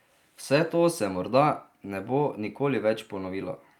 Vse to se morda ne bo nikoli več ponovilo.